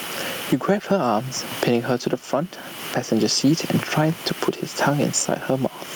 he grabbed her arms pinning her to the front passenger seat and tried to put his tongue inside her mouth